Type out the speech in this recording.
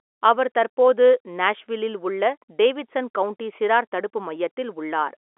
அவர் தற்போது நாஷ்வில்லில் உள்ள டேவிட்சன் கவுண்டி சிறார் தடுப்பு மையத்தில் உள்ளார்.